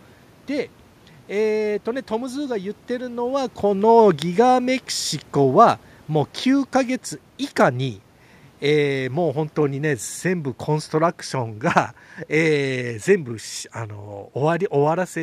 で、えっ、ー、とね、トム・ズーが言ってるのは、このギガメキシコは、もう9ヶ月以下に、えー、もう本当にね全部コンストラクションが、えー、全部あの終わり終わらせ